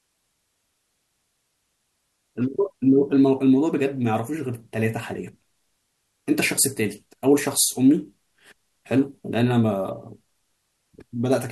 الموضوع الموضوع الموضوع بجد ما يعرفوش غير الثلاثه حاليا انت الشخص التالت اول شخص امي حلو لان انا ما بدات